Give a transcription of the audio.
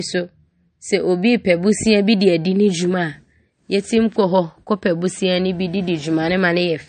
so sɛ bi ɔɔpɛ bosea bi de adi ne dwuma a, yɛtim kɔ hɔ kɔpɛ bosea no bi de di dwuma no ma no yɛ